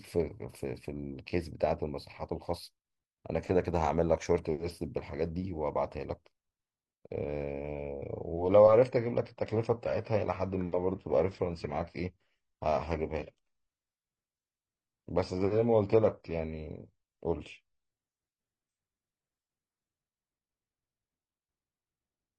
في في في الكيس بتاعة المساحات الخاصة أنا كده كده هعمل لك شورت ليست بالحاجات دي وأبعتها لك آه، ولو عرفت اجيب لك التكلفه بتاعتها الى حد ما برضه تبقى ريفرنس معاك ايه ه- هجيبها لك بس زي ما قلت لك يعني قول لي